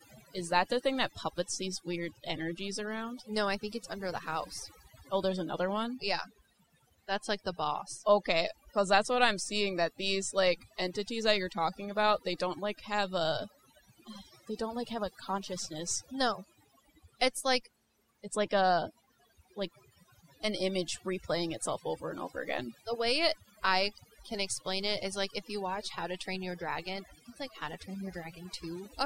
Is that the thing that puppets these weird energies around? No, I think it's under the house. Oh, there's another one. Yeah. That's like the boss. Okay, because that's what I'm seeing. That these like entities that you're talking about, they don't like have a, they don't like have a consciousness. No, it's like, it's like a, like, an image replaying itself over and over again. The way it, I can explain it is like if you watch How to Train Your Dragon, I think it's like How to Train Your Dragon 2. Oh